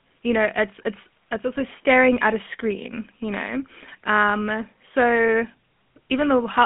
you know it's it's it's also staring at a screen you know um, so even though